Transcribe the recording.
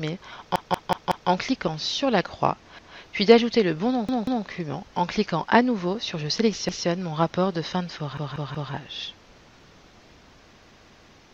en cliquant sur la croix, puis d'ajouter le bon document en cliquant à nouveau sur Je sélectionne mon rapport de fin de forage.